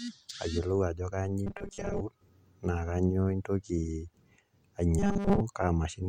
ayiolou ajo kainyioo intoki aaun naa kainyioo intoki ainyiang'u, kaa mashini